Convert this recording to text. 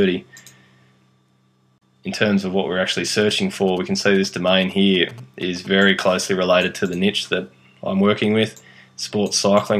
30. In terms of what we're actually searching for, we can see this domain here is very closely related to the niche that I'm working with sports, cycling,